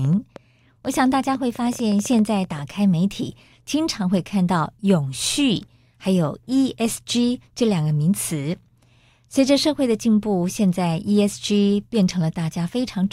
玲。我想大家会发现，现在打开媒体，经常会看到“永续”还有 ESG 这两个名词。随着社会的进步，现在 ESG 变成了大家非常